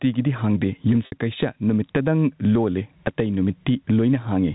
ꯅꯨꯡꯇꯤꯒꯤꯗꯤ ꯍꯥꯡꯗꯦ ꯌꯨꯝꯁꯀꯩꯁ ꯅꯨꯃꯤꯠꯇꯗꯪ ꯂꯣꯜꯂꯦ ꯑꯇꯩ ꯅꯨꯃꯤꯠꯇꯤ ꯂꯣꯏꯅ ꯍꯥꯡꯉꯦ